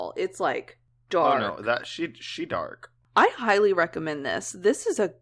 It's like dark. Oh no, that she she dark. I highly recommend this. This is a